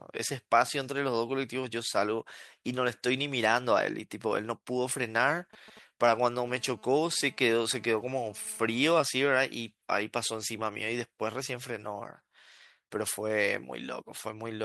ese espacio entre los dos colectivos, yo salgo y no le estoy ni mirando a él. Y tipo, él no pudo frenar. Para cuando me chocó, se quedó, se quedó como frío así, ¿verdad? Y ahí pasó encima mío y después recién frenó, ¿verdad? Pero fue muy loco, fue muy